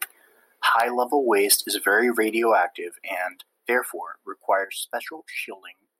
High-level waste is very radioactive and, therefore, requires special shielding